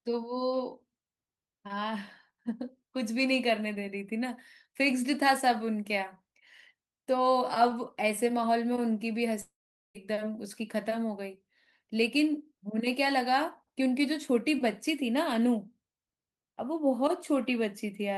तो वो आ, कुछ भी नहीं करने दे रही थी ना फिक्स्ड था सब उनके यहाँ तो अब ऐसे माहौल में उनकी भी हंसी एकदम उसकी खत्म हो गई लेकिन उन्हें क्या लगा कि उनकी जो छोटी बच्ची थी ना अनु अब वो बहुत छोटी बच्ची थी यार